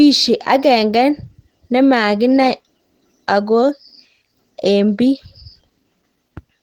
spishi ageng ne nimakinang okong eng pik.